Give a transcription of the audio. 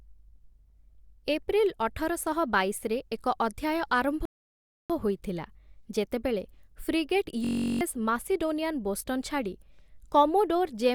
April ଅଠରଶହ ବାଇଶରେ ଏକ ଅଧ୍ୟାୟ ଆରମ୍ଭ ହୋଇଥିଲା ଯେତେବେଳେ ଫ୍ରିଗେଟ୍ ୟୁ.ଏସ୍‌.ଏସ୍‌. ମାସିଡୋନିଆନ୍ ବୋଷ୍ଟନ୍ ଛାଡ଼ି କମୋଡୋର୍